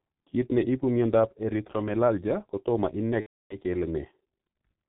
Kit ne ipu miondap Erythromelalgia? Kotomo ine kele ne.